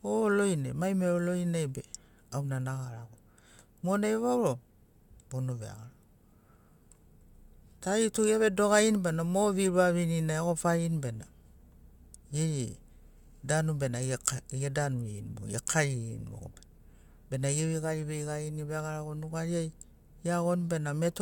o lorinai mai mero lorinai be auna nagaragoa monai vau rogo bono vegarago tari tu evedogarini bena mo viuravini na egofarini bena geri danu bena eka edanurin ekaririn mogo bena eveigari veigarini vagarago nugariai eagoni bena meto